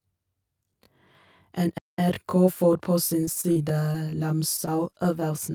NRK får på sin side Ramsau-øvelsene